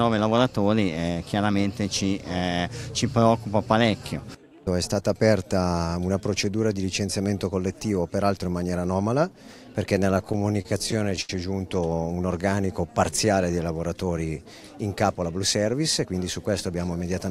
lavoratori eh, chiaramente ci, eh, ci preoccupa parecchio. È stata aperta una procedura di licenziamento collettivo, peraltro in maniera anomala, perché nella comunicazione c'è giunto un organico parziale dei lavoratori in capo alla Blue Service, quindi su questo abbiamo immediatamente